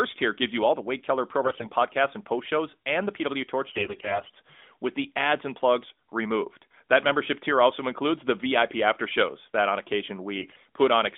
tier gives you all the Wade Keller Pro Wrestling podcasts and post shows and the PW Torch daily casts with the ads and plugs removed. That membership tier also includes the VIP after shows that on occasion we put on